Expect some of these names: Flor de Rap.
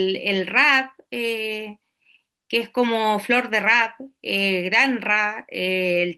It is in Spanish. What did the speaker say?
el rap, eh, que es como flor de rap, eh, gran rap, eh, el